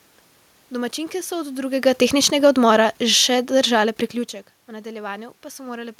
Domačinke so do drugega tehničnega odmora še držale priključek, v nadaljevanju pa so morale